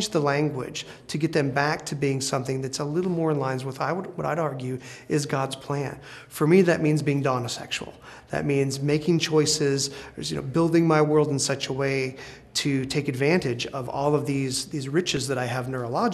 the language to get them back to being something that's a little more in lines with I would, what I'd argue is God's plan? For me, that means being donosexual. That means making choices, you know, building my world in such a way to take advantage of all of these, these riches that I have neurologically